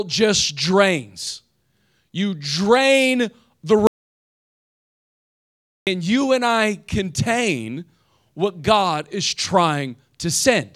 just drains. You drain the Can you and I contain what God is trying to send?